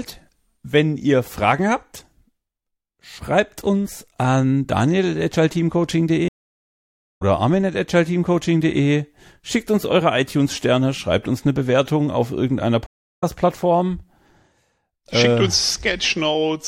gilt, wenn ihr Fragen habt, schreibt uns an daniel.agileteamcoaching.de oder armin.agileteamcoaching.de. Schickt uns eure iTunes-Sterne, schreibt uns eine Bewertung auf irgendeiner Podcast-Plattform. Schickt äh, uns Sketchnotes,